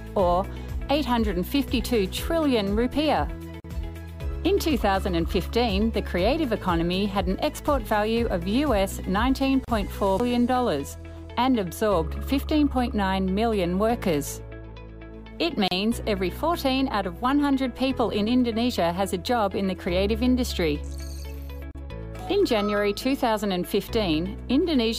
or 852 trillion rupiah. In 2015, the creative economy had an export value of US $19.4 billion and absorbed 15.9 million workers. It means every 14 out of 100 people in Indonesia has a job in the creative industry. In January 2015, Indonesian